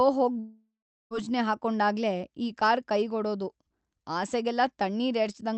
ಹೋಗ್ಬೇಕು ಯೋಜ್ನೆ ಹಾಕೊಂಡಾಗ್ಲೇ ಈ ಕಾರ್‌ ಕೈಕೊಡೋದು ಆಸೆಗೆಲ್ಲ ತಣ್ಣೀರ್‌